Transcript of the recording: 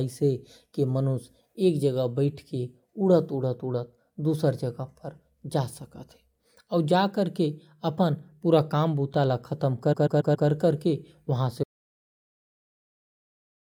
जा सकत ही। और काम बुता ल करके